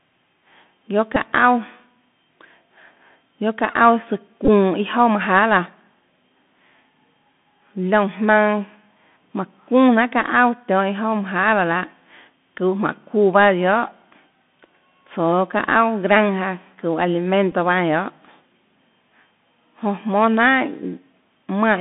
nionê guiohà çaâ auà guiohà çaâ auà søã çuunã i jouà manâ jahà laãliónã jmaønâ manã çuunà jnanhà çaâ auà tionhâ iâ jouà manâ jahà laã lahâ çhå jmánhå çuuã bahâ tsøã guiohà tsoå çaâ auà granja çuhå alimento baâ eínã guiohà jonã jmónâ jnanhàmanè guiohà çaâ auà nenã nénå mønâ tøhê tionhâ